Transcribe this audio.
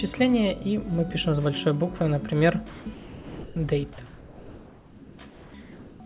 перечисление, и мы пишем с большой буквы, например, date.